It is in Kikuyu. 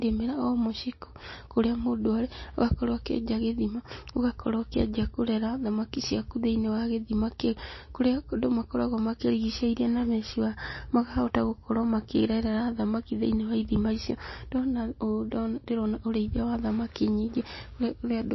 o mũciĩ, kũrĩa mũndũ arĩ agakorwo akĩenja gĩthima, ũgakorwo ũkĩanjia kũrera thamaki ciaku thĩiniĩ wa gĩthima kĩu, kũrĩa andũ makoragwo makĩgicĩirie na mesh wire magakorwo makĩhota makĩrerera thamaki thĩiniĩ wa ithima icio, ndona ũũ ndĩrona ũrĩithia wa thamaki nyingĩ kũrĩa andũ